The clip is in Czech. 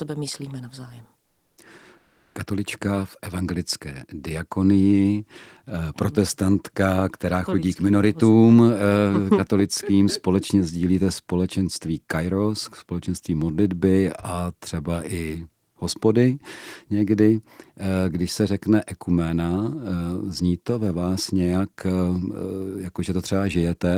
sebe myslíme navzájem katolička v evangelické diakonii, eh, protestantka, která chodí k minoritům katolickým, společně sdílíte společenství Kairos, společenství modlitby a třeba i hospody někdy, eh, když se řekne ekuména, eh, zní to ve vás nějak, eh, jako že to třeba žijete,